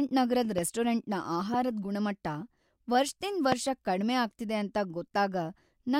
ನಗರದ್ ರೆಸ್ಟೋರೆಂಟ್ನ ಆಹಾರದ್ ಗುಣಮಟ್ಟ ವರ್ಷದಿಂದ್ ವರ್ಷಕ್ ಕಡ್ಮೆ ಆಗ್ತಿದೆ ಅಂತ ಗೊತ್ತಾಗ